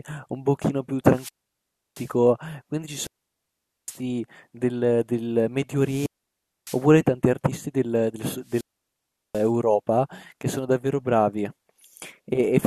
un pochino più mistico. Quindi artisti del, del Medio oppure tanti artisti del- del su- Europa che sono davvero bravi. E e